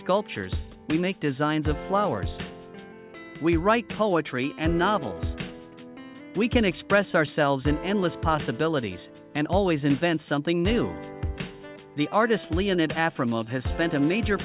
sculptures, we make designs of flowers. We write poetry and novels. We can express ourselves in endless possibilities and always invent something new. The artist Leonid Afremov has spent a major